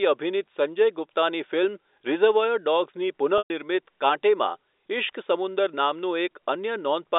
અભિનીત સંજય ગુપ્તાની film 'Reservoir Dogs' ની પુનઃનિર્મિત 'કાંટે' માં 'ઇશ્ક સમુંદર' નામનું એક અન્ય નોંધપાત્ર